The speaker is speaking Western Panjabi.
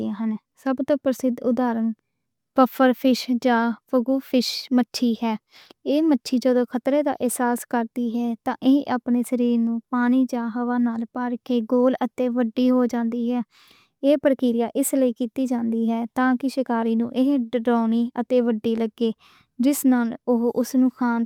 ہن۔ سب توں پرسِدھ ادھارن پفر فِش جاں فوگو فِش مچھلی ہے۔ ایہہ مچھلی جدوں خطرے دا احساس کردی ہے۔ ایہہ اپنے سَرے نوں پانی جاں ہوا نال بھر کے گول اتے وڈی ہو جاندی ہے۔ ایہی پرکریا اس لئی کیتی جاندی ہے تاں جو شکاری نوں ایہہ ڈراؤنی اتے وڈی لگے، جس نال اوہ اس نوں کھان